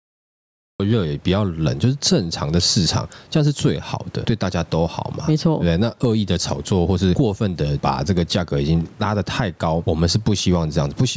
的，热也不要冷，就是正常的市场，这样是最好的，对大家都好嘛？没错，对。那恶意的炒作或是过分的把这个价格已经拉得太高，我们是不希望这样子，不希